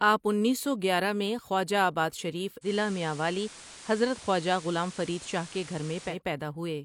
آپ انیس سو گیارہ میں خواجہ آباد شریف ضلع میانوالی حضرت خواجہ غلام فرید شاہ کے گھر میں پیدا ہوئے ۔